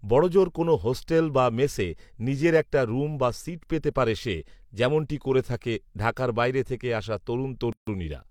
বড়জোর কোনো হোস্টেল বা মেসে নিজের একটা রুম বা সিট পেতে পারে সে, যেমনটি করে থাকে ঢাকার বাইরে থেকে আসা তরুণ তরুণীরা